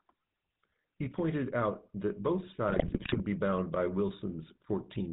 He pointed out that both sides should be bound by Wilson's Fourteen